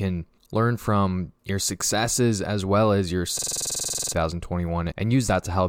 can Learn from your successes as well as your setbacks 2021 and use that to help